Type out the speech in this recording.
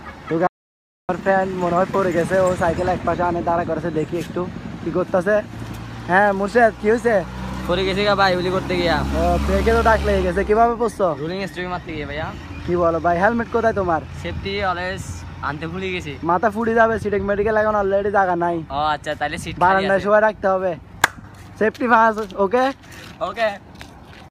তো আমার ফ্রেন্ড মনে হয় পড়ে গেছে ও সাইকেল এক পাশে আনে দাঁড়া করেছে দেখি একটু কি করতেছে হ্যাঁ মুর্শেদ কি হয়েছে পড়ে গেছে গা ভাই গুলি করতে গিয়া ব্রেকে তো দাগ লেগে গেছে কিভাবে পড়ছো রুলিং স্ট্রিক মারতে গিয়ে ভাইয়া কি বলো ভাই হেলমেট কোথায় তোমার সেফটি অলওয়েজ আনতে ভুলে গেছি মাথা ফুড়ে যাবে সিটেক মেডিকেল এখন অলরেডি জায়গা নাই ও আচ্ছা তাহলে সিট বারান্দায় শোয়া রাখতে হবে সেফটি ফার্স্ট ওকে ওকে